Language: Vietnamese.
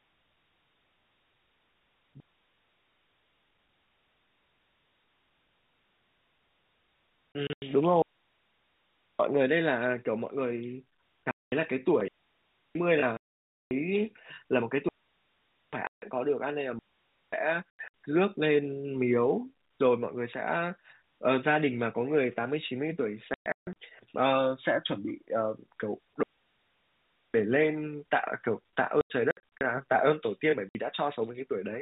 ừ, đúng rồi mọi người đây là kiểu mọi người cảm là cái tuổi mươi là là một cái tuổi phải cũng có được á nên là mọi sẽ rước lên miếu rồi mọi người sẽ ờ, gia đình mà có người tám mươi chín mươi tuổi sẽ ờ, sẽ chuẩn bị ờ, kiểu để lên tạ kiểu tạ ơn trời đất tạ tạ ơn tổ tiên bởi đã cho sống đến cái tuổi đấy